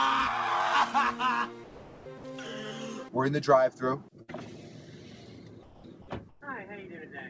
We're in the drive through. Hi, how you doing today?